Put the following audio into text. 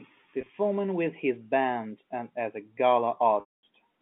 performing with his band and as a gala artist.